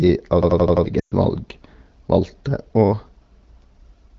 de av eget valg valgte å